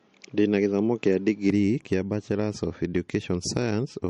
Ndĩna gĩthomo kĩa digrii [kĩa Bachelors of Education science]ũgĩ